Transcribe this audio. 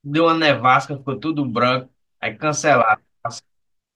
deu uma nevasca, ficou tudo branco, aí cancelaram.